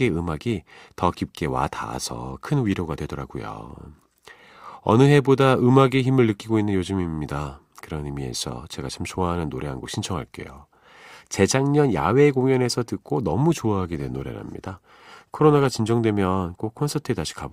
음악이 더 깊게 와 닿아서 큰 위로가 되더라고요. 어느 해보다 음악의 힘을 느끼고 있는 요즘입니다. 그런 의미에서 제가 참 좋아하는 노래 한 곡 신청할게요. 재작년 야외 공연에서 듣고 너무 좋아하게 된 노래랍니다. 코로나가 진정되면 꼭 콘서트에 다시 가보고